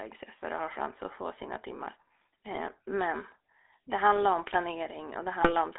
lägger sig för att ha chans att få sina timmar. Eh, men det handlar om planering och det handlar om